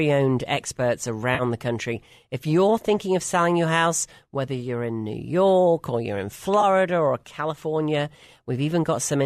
owned experts around the country. If you're thinking of selling your house, whether you're in New York or you're in Florida or California, we've even got some